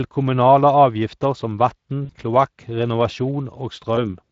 kommunale avgifter som vatn, kloakk, renovasjon og straum.